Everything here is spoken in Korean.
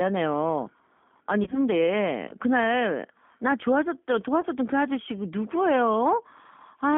미안해요. 아니 근데 그날 나 좋아졌던 도와줬던 그 아저씨 그 누구예요? 아